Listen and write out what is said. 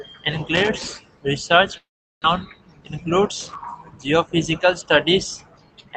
Englert's research background includes geophysical studies